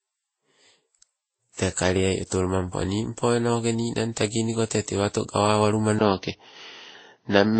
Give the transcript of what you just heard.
te kaleai otolomampo, nimponoke ninang taginiko te tewato gawawalumanoke, nammeke